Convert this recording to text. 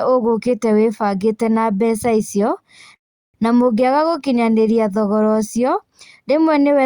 ũgũkĩte wĩbangĩte na mbeca icio, na mũngĩaga gũkinyanĩria thogora ũcio, rĩmwe